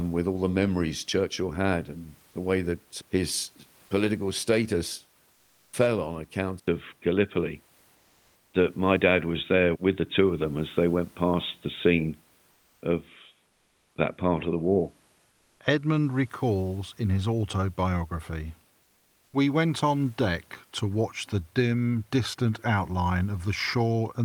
with all the memories Churchill had and the way that his political status fell on account of Gallipoli, that my dad was there with the two of them as they went past the scene of that part of the war. Edmund recalls in his autobiography we went on deck to watch the dim, distant outline of the shore and